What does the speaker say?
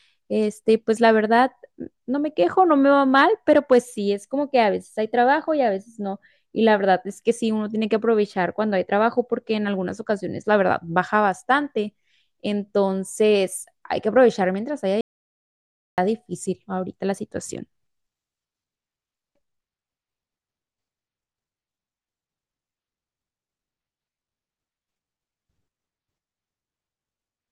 Este, pues la verdad, no me quejo, no me va mal, pero pues sí, es como que a veces hay trabajo y a veces no. Y la verdad es que sí, uno tiene que aprovechar cuando hay trabajo porque en algunas ocasiones la verdad baja bastante. Entonces, hay que aprovechar mientras haya difícil ahorita la situación.